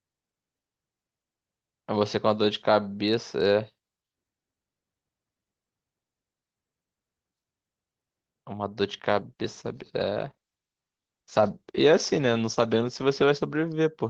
É você com a dor de cabeça. É É uma dor de cabeça. É. Sabe? E é assim, né? Não sabendo se você vai sobreviver,